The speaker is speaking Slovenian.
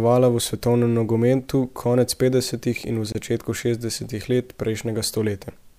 v svetovnem nogometu konec petdesetih in v začetku šestdesetih let prejšnjega stoletja.